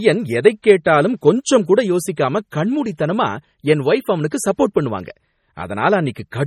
பையன் எதைக் கேட்டாலும் கொஞ்சம் கூட யோசிக்காம கண்மூடித்தனமா என் வைஃப் அவனுக்கு சப்போர்ட் பண்ணுவாங்க, அதனால அன்னிக்கு